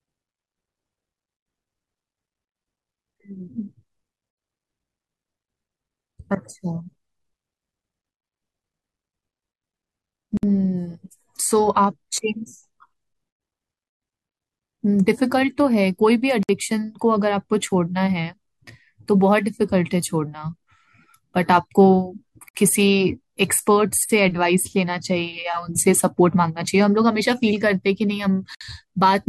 हम्म। अच्छा हम्म सो आप चेंज डिफिकल्ट तो है कोई भी एडिक्शन को अगर आपको छोड़ना है तो बहुत डिफिकल्ट है छोड़ना बट आपको किसी एक्सपर्ट से एडवाइस लेना चाहिए या उनसे सपोर्ट मांगना चाहिए हम लोग हमेशा फील करते हैं कि नहीं हम बात